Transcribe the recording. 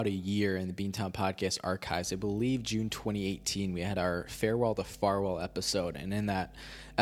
a year in the Beantown Podcast archives, I believe June 2018, we had our Farewell to Farwell episode. And in that